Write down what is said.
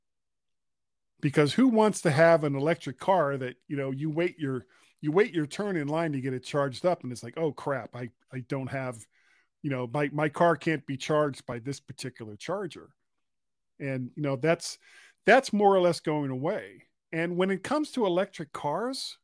because who wants to have an electric car that you know you wait your you wait your turn in line to get it charged up and it's like oh crap i i don't have you know my my car can't be charged by this particular charger and you know that's that's more or less going away and when it comes to electric cars